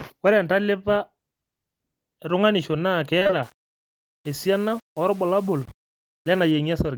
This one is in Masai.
ore entalipa etunganisho naa keeta esiana oorbulabul le naiyengi osarge